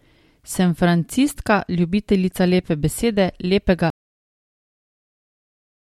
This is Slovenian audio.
Sem francistka, ljubiteljica lepe besede, lepega